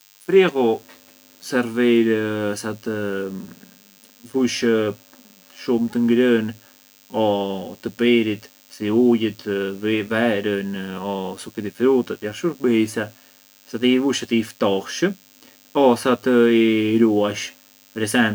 Frighu servir sa të vush shumë të ngrënëa o të pirit si ujët, v- verën, succhi di frutta, tjerë shurbise sa të i vush e të i ftohsh o sa të i ruash, per esempio